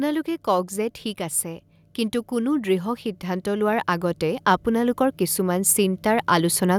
আপোনালোকে কওক যে ঠিক আছে, কিন্তু কোনো দৃঢ় সিদ্ধান্ত লোৱাৰ আগতে আপোনালোকৰ কিছুমান চিন্তাৰ আলোচনা